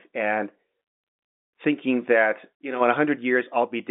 And thinking that, you know, in 100 years, I'll be dead